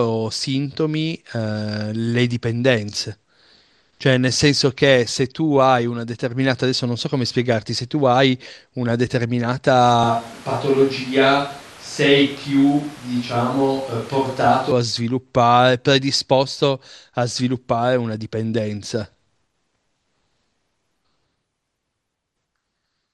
loro sintomi eh, le dipendenze. Cioè, nel senso che se tu hai una determinata, adesso non so come spiegarti, se tu hai una determinata patologia, sei più, diciamo, eh, portato a sviluppare, predisposto a sviluppare una dipendenza.